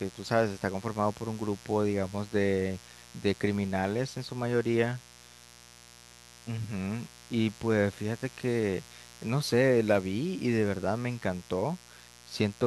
tú sabes, está conformado por un grupo, digamos, de, de criminales en su mayoría. Ujú, Y pues fíjate que, no sé, la vi y de verdad me encantó. Siento